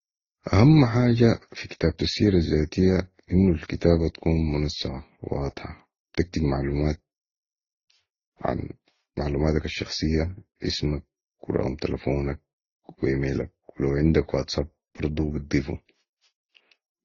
اهم حاجه في كتابه السيره الذاتيه انو الكتابه تكون منسقه واضحه بتكب معلومات عن معلوماتك الشخصيه اسمك ورقم تلفونك وايميلك و لو عندك رقم واتساب برضو بضيفوبعداك